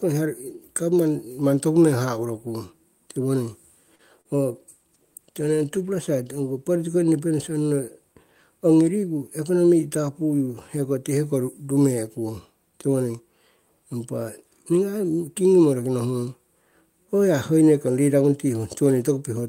gapman manni topo meng haha' worokung tiwoning tiko nee twopla side ongko political independence ongi riku economy taapuuyu ti heko ruume'kung tiwoning. Impah nii kingumo roki nohugnong ho ya hoi neekong lida gnung tiwoning toku piho